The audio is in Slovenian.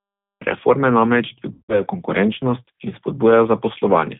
Reforme namreč dvigajo konkurenčnost in spodbujajo zaposlovanje.